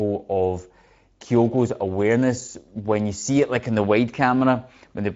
of Kyogo's awareness. When you see it like in the wide camera, when the,